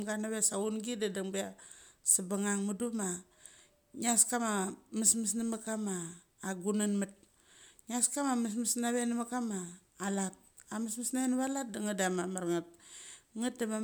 nave chia saungi de dang be chia sebangang mandu ma ngias kama mesmes nemat kamat a gunang mat ngat. Ngias kama mesmes nave navet kama lat. Amesmes nave nge valat de ngat dama mar ngat. Ngat dema